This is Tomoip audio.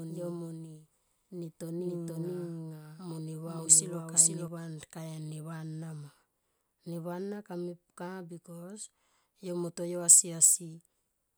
yomone ne toninga mone vausi lo kain neva nna kain eva ana ma neva kamepka because yo mo to yo asiasi